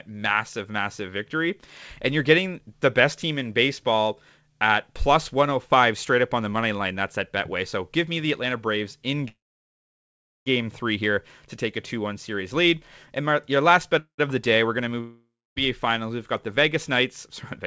that massive, massive victory. And you're getting the best team in baseball at plus 105 straight up on the money line. That's at Betway. So give me the Atlanta Braves in game three here to take a 2 1 series lead. And my, your last bet of the day, we're going to move WNBA Finals. We've got the Vegas Knights, sorry,